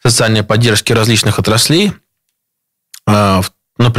социальной поддержке различных отраслей. А,